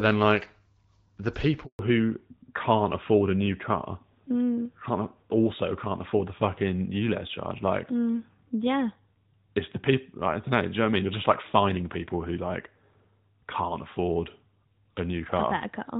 then like the people who can't afford a new car mm. can't also can't afford the fucking ULEZ charge. Like mm. yeah, it's the people. Like, I don't know. Do you know what I mean? You're just like finding people who like can't afford a new car. A better car.